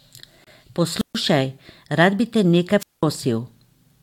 Poslušaj, rad bi te nekaj prosil.